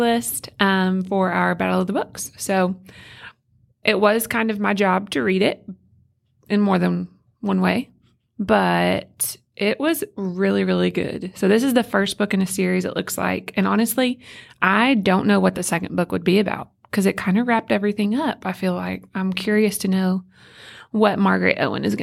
list um, for our Battle of the Books. So it was kind of my job to read it in more than one way, but it was really, really good. So this is the first book in a series, it looks like. And honestly, I don't know what the second book would be about because it kind of wrapped everything up. I feel like I'm curious to know what Margaret Owen is going